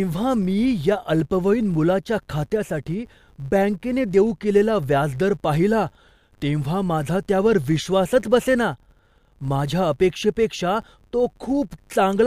जेव्हा मी या अल्पवयीन मुलाच्या खात्यासाठी बँकेने देऊ केलेला व्याजदर पाहिला तेव्हा माझा त्यावर विश्वासच बसेना! माझ्या अपेक्षेपेक्षा तो खूप चांगला